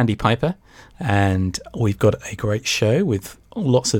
Andy Piper, and we've got a great show with lots of